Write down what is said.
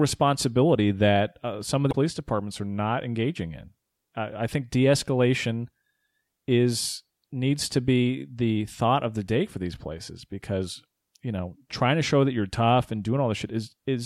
responsibility that uh, some of police departments are not engaging in. I think de-escalation is needs to be the thought of the day for these places because you know trying to show that you're tough and doing all this shit is is